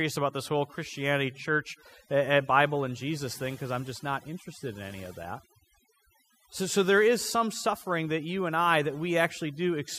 about this whole Christianity, church, uh, Bible, and Jesus thing, because I'm just not interested in any of that. So, so there is some suffering that you and I, that we actually do